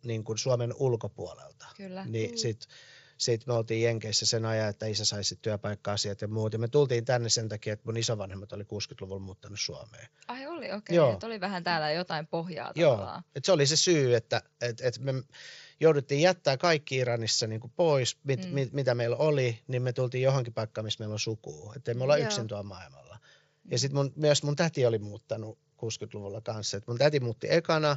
niin kuin Suomen ulkopuolelta. Kyllä. Niin mm. sit, sit me oltiin Jenkeissä sen ajan, että isä sai sitten työpaikka-asiat ja muut. Ja me tultiin tänne sen takia, että mun isovanhemmat oli 60-luvulla muuttanut Suomeen. Ai oli, okei. Okay. Joo. oli vähän täällä jotain pohjaa Joo. tavallaan. Et se oli se syy, että et, et me jouduttiin jättää kaikki Iranissa niin kuin pois, mit, mm. mit, mitä meillä oli, niin me tultiin johonkin paikkaan, missä meillä on sukua. Että me ollaan yksin tuolla maailmalla. Ja sitten myös mun täti oli muuttanut 60-luvulla kanssa. Et mun täti muutti ekana,